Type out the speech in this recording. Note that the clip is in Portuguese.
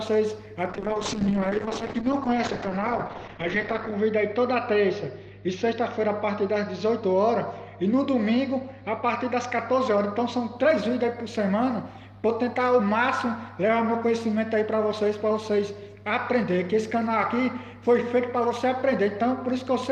vocês ativar o sininho aí, você que não conhece o canal, a gente tá com vídeo aí toda terça, e sexta-feira a partir das 18 horas e no domingo a partir das 14 horas. Então são três vídeos aí por semana. Vou tentar ao máximo levar meu conhecimento aí para vocês, para vocês aprender. Que esse canal aqui foi feito para você aprender. Então, por isso que eu sempre